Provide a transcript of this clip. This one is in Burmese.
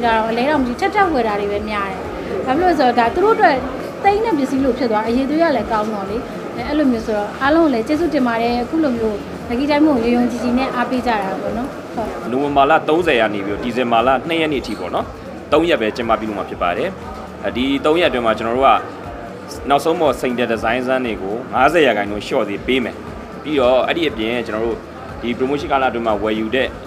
းတာတော့အလဲတော့မရှိချက်ချက်ဝယ်တာတွေပဲများတယ်ဘာဖြစ်လို့ဆိုတော့ဒါသူတို့အတွက်တိမ့်တဲ့ပစ္စည်းလို့ဖြစ်သွားအရေးသွေးရလည်းကောင်းတော့လေအဲ့လိုမျိုးဆိုတော့အားလုံးလည်းကျေးဇူးတင်ပါတယ်အခုလိုမျိုးလက်ကီတိုင်းမို့ရေယုံကြည်ကြည်နဲ့အားပေးကြတာပေါ့နော်ဟုတ်နိုဝင်ဘာလ30ရက်နေ့ပြီးတော့ဒီဇင်ဘာလ2ရက်နေ့အထိပေါ့နော်3ရက်ပဲကျင်းပပြုလုပ်မှာဖြစ်ပါတယ်။ဒီ3ရက်အတွင်းမှာကျွန်တော်တို့ကနောက်ဆုံးပေါ်စိန်တဲ့ဒီဇိုင်းစမ်းတွေကို90ရာခိုင်နှုန်း short သေးပေးမယ်။ပြီးတော့အဲ့ဒီအပြင်ကျွန်တော်တို့ဒီ promotion ကာလအတွင်းမှာဝယ်ယူတဲ့